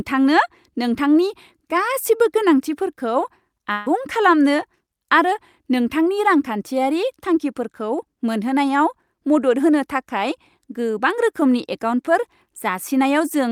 नोंथांनो नोंथांनि गासिबो गोनांथिफोरखौ आबुं खालामनो आरो नोंथांनि रांखान्थियारि थांखिफोरखौ मोनहोनायाव मदद होनो थाखाय गोबां रोखोमनि एकाउन्टफोर जासिनायाव जों